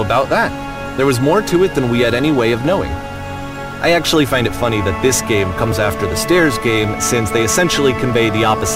about that? There was more to it than we had any way of knowing. I actually find it funny that this game comes after the stairs game since they essentially convey the opposite